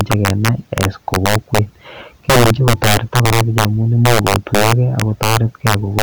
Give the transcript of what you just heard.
kenae as ko kokwet. Kimuche kotoretok kora maun imuch kotuiyo ge ak kotoret ke